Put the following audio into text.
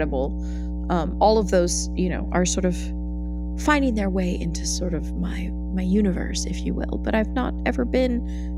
incredible. Um, all of those, you know, are sort of finding their way into sort of my my universe, if you will. But I've not ever been